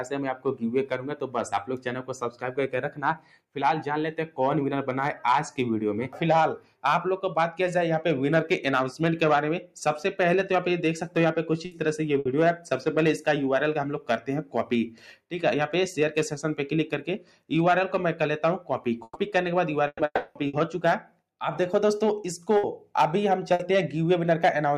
खासे मैं आपको गिवे करूंगा तो बस आप लोग चैनल को सब्सक्राइब करके रखना फिलहाल जान लेते हैं कौन विनर बना है आज की वीडियो में फिलहाल आप लोग को बात किया जाए यहाँ पे विनर के अनाउंसमेंट के बारे में सबसे पहले तो यहाँ पे ये देख सकते हो यहाँ पे कुछ इस तरह से ये वीडियो है सबसे पहले इसका यू का हम लोग करते हैं कॉपी ठीक है यहाँ पे शेयर के सेक्शन पे क्लिक करके यू को मैं कर लेता हूँ कॉपी कॉपी करने के बाद यू कॉपी हो चुका है आप देखो दोस्तों इसको अभी हम चलते हैं गिवे विनर का